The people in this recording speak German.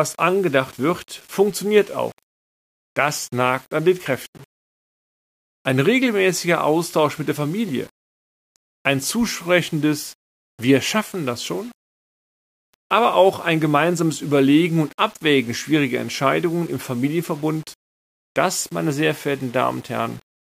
was angedacht wird, funktioniert auch. Das nagt an den Kräften. Ein regelmäßiger Austausch mit der Familie, ein zusprechendes Wir schaffen das schon, aber auch ein gemeinsames Überlegen und Abwägen schwieriger Entscheidungen im Familienverbund, das, meine sehr verehrten Damen und Herren,